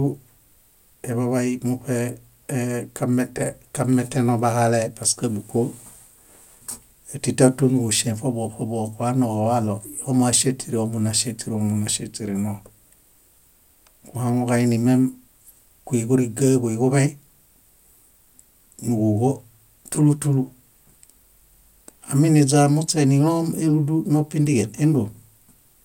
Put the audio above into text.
eḃaḃay muṗe kametenobahalee paske búko tĩtaton níġuŝen ṗobuġo ṗobuġo kulaniġuḃaġaɭo ómaŝẽtiri, ómunaŝẽtiri, ómunaŝẽtiri. Kuhaŋuġainimem kúiġuriġa, kúiġuḃey núġuġotúlu túlu. Aminiźamuśe níloom éludunopindiġen, éndon